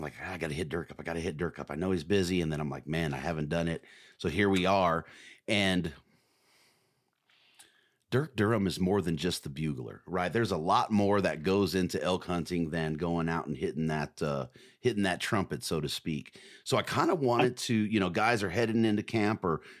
like, ah, I got to hit Dirk up. I got to hit Dirk up. I know he's busy. And then I'm like, man, I haven't done it. So here we are. And Dirk Durham is more than just the bugler, right? There's a lot more that goes into elk hunting than going out and hitting that uh, hitting that trumpet, so to speak. So I kind of wanted to, you know, guys are heading into camp or